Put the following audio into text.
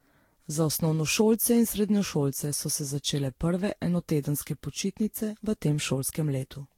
Za osnovnošolce in srednješolce so se začele prve enotedenske počitnice v tem šolskem letu.